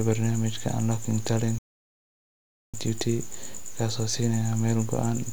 barnaamijka Unlocking Talent (UT), kaas oo siinaya meel u go'an